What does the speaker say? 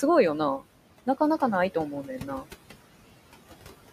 すごいよな。なかなかないと思うねんな。